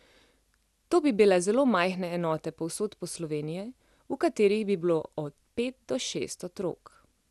To bi bile zelo majhne enote povsod po Sloveniji, v katerih bi bilo od pet do šest otrok.